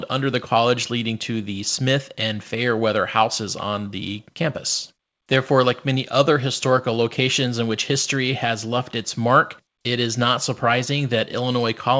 under the college, leading to the Smith and Fairweather houses on the campus. Therefore, like many other historical locations in which history has left its mark, it is not surprising that Illinois College